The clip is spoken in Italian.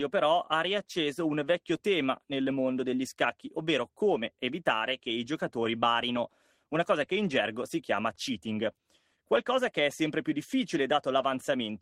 però ha riacceso un vecchio tema nel mondo degli scacchi, ovvero come evitare che i giocatori barino, una cosa che in gergo si chiama cheating. Qualcosa che è sempre più difficile dato l'avanzamento